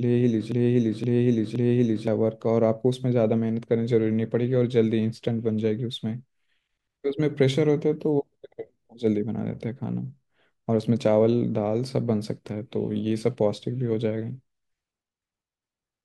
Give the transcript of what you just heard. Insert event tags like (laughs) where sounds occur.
है वर्क और आपको उसमें ज़्यादा मेहनत करनी जरूरी नहीं पड़ेगी और जल्दी इंस्टेंट बन जाएगी उसमें तो उसमें प्रेशर होता है तो वो (laughs) जल्दी बना देता है खाना और उसमें चावल दाल सब बन सकता है तो ये सब पौष्टिक भी हो जाएगा